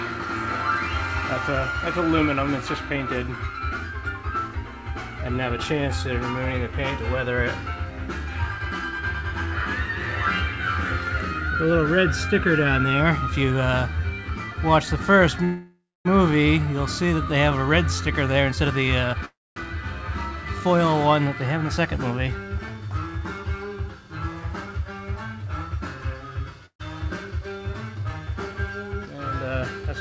That's a, that's aluminum, it's just painted. I didn't have a chance to remove any of the paint to weather it. A little red sticker down there, if you uh, watch the first movie, you'll see that they have a red sticker there instead of the uh, foil one that they have in the second movie. And uh, that's